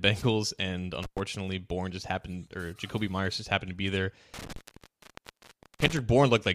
Bengals. And unfortunately, Bourne just happened, or Jakobi Meyers just happened to be there Bourne looked like